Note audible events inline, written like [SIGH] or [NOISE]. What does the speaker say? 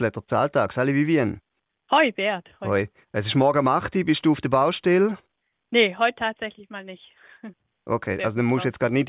Zahltag. Hallo Vivien. Hoi Bert. Hoi. Hoi. Es ist morgen um 8 Uhr, bist du auf der Baustelle? Nee, heute tatsächlich mal nicht. [LAUGHS] Okay, also dann musst du genau. jetzt gerade nicht